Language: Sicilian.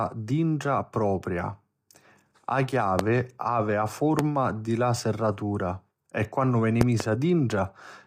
dintra propria, a chiavi avi a furma di la serratura e quannu veni misa dintra,